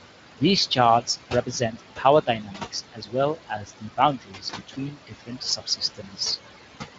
These charts represent power dynamics as well as the boundaries between different subsystems.